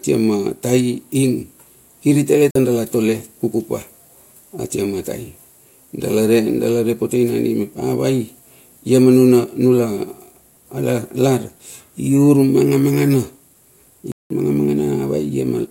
tai dala tole kuku pa atia ma tai. Dala re popei nandi mep avai lo manulalar. Manga manga iur manga manga vai ie ma